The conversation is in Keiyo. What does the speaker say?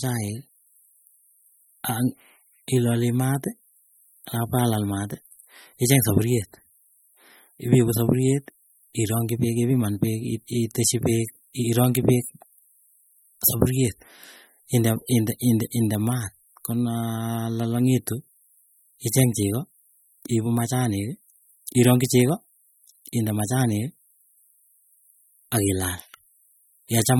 chaik, ang ilali maati, kaap kaalal maati icheng sapuriet ipiipu sapuriet ironchi peek, ipiman peek, iteschi peek irongchi peek sapueriet. Inde inde inde inde maat konaa lalang'itu icheng chego iipu machaniki irongchi chego, inde machaniki akilal.